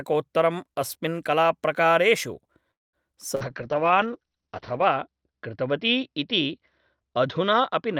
स्नातकोत्तरम् अस्मिन् कलाप्रकारेषु सः कृतवान् अथवा कृतवती इति अधुना अपि न